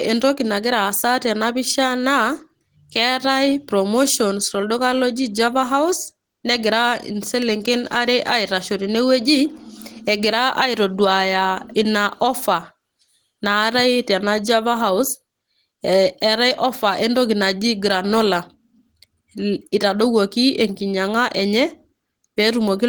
entoki nagira aasa tena pisha naa keetae, promotion tolduka loji java house. negira isenken aitashe tene wueji, egira aitoduaaya ina offer naatae tena javahouse eetae offer entoki najo granola itadoyioki enkinyianga enye pee etumoki